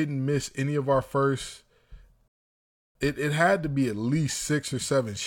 didn't miss any of our first. It, it had to be at least six or seven